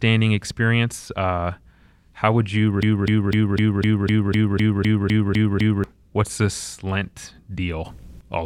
experience, uh, how would you what's this Lent deal all